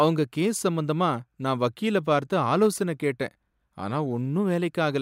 அவங்க கேஸ் சம்பந்தமா நான் வக்கீல பார்த்து ஆலோசனை கேட்டேன், ஆனா ஒன்னும் வேலைக்கு ஆகல!